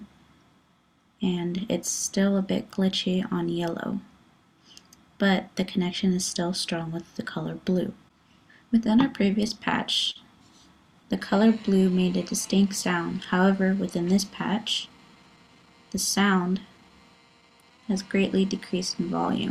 and it's still a bit glitchy on yellow, but the connection is still strong with the color blue. Within our previous patch, the color blue made a distinct sound. However, within this patch, the sound has greatly decreased in volume.